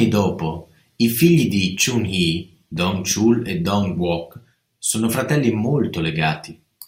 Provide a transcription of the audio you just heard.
dopo, i figli di Chun-hee, Dong-chul e Dong-wook, sono fratelli molto legati.